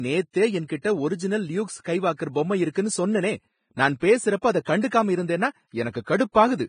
நேத்தே என்கிட்ட original Luke Skywalker பொம்மை இருக்குன்னு சொன்னேனே நான் பேசுறப்ப அத கண்டுக்காம இருந்தேனா எனக்கு கடுப்பாகுது.